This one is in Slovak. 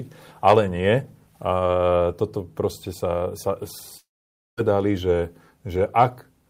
ale nie. A toto proste sa, sa si povedali, že, že ak